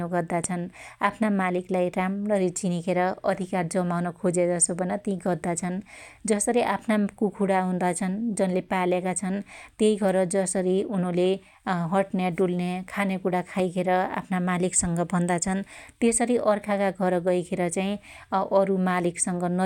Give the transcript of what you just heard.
गद्दा छन, आफ्ना मालिकलाई राम्रणणी चिनिखेर अधिकार जमाउन खोज्याजसो पन ति गद्दा छन । जसरी आफ्ना कुखुणा हुदा छन जन्ले पाल्याका छन् त्यइघर जसरी उनुलेर हट्न्या डुल्न्या खान्याक्णा खाइखेर आफ्ना मालिकसंग भन्दा छन त्यसरी अर्खाका घर गैखेर चाहि अरु मालिकसंग